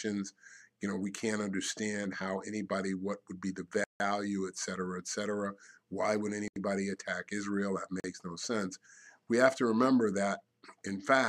You know, we can't understand how anybody, what would be the value, et cetera, et cetera. Why would anybody attack Israel? That makes no sense. We have to remember that, in